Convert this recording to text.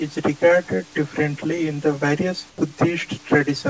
is regarded differently in the various Buddhist traditions.